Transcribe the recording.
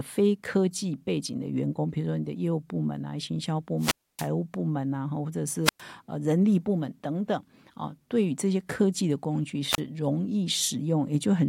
非科技背景的员工，比如说你的业务部门啊、行销部务部门啊，或者是呃人力部门。等等啊，对于这些科技的工具是容易使用，也就很